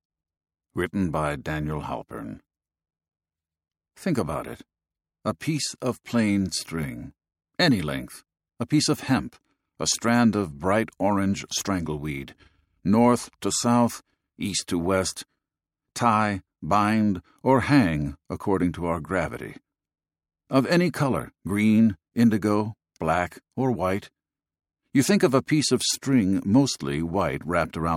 written by Daniel Halpern. Think about it. A piece of plain string, any length, a piece of hemp, a strand of bright orange strangleweed, north to south, east to west, tie, bind, or hang according to our gravity. Of any color green, indigo, black, or white you think of a piece of string mostly white wrapped around